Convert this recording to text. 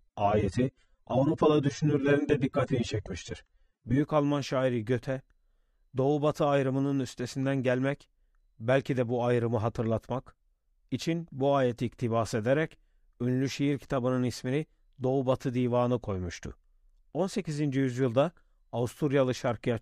ayeti Avrupalı düşünürlerin de dikkatini çekmiştir. Büyük Alman şairi Göte, doğu batı ayrımının üstesinden gelmek, belki de bu ayrımı hatırlatmak için bu ayeti iktibas ederek ünlü şiir kitabının ismini Doğu Batı Divanı koymuştu. 18. yüzyılda Avusturyalı şarkıyatçı